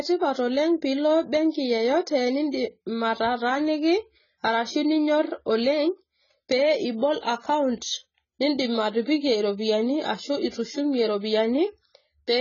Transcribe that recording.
tipat oleng pilo benki yeyote nindim ataataniki arashu ninyor oleng pee ibol account nindim atipikei iropiyiani ashu itushumie iropiyiani